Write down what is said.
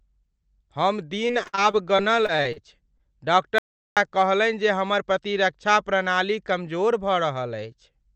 हम दिन आब गनल अछि । डाक्टर कहलनि जे हमर प्रतिरक्षा प्रणाली कमजोर भऽ रहल अछि।